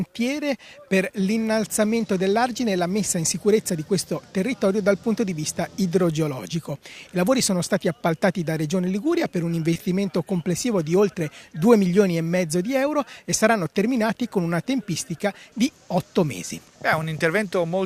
cantiere per l'innalzamento dell'argine e la messa in sicurezza di questo territorio dal punto di vista idrogeologico. I lavori sono stati appaltati da Regione Liguria per un investimento complessivo di oltre 2 milioni e mezzo di euro e saranno terminati con una tempistica di 8 mesi. È un intervento molto